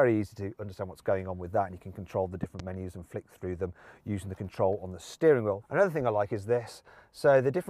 Very easy to understand what's going on with that and you can control the different menus and flick through them using the control on the steering wheel. Another thing I like is this. So the different